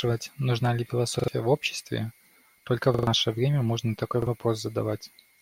«нужна ли философия в обществе» - только в наше время можно такой вопрос задавать.